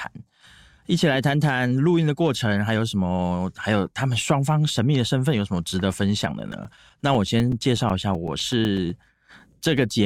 一起来谈谈录音的过程，还有什么，还有他们双方神秘的身份有什么值得分享的呢？那我先介绍一下，我是这个节